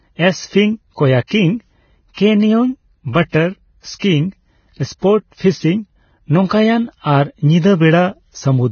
ᱮᱥᱯᱷᱤᱜ, kayaking, canoeing, water skiing, sportfishing, ᱱᱳᱠᱟᱭᱚᱱ ᱟᱨ ᱧᱤᱫᱟᱹ ᱵᱮᱲᱟ ᱥᱟᱹᱢᱩᱫ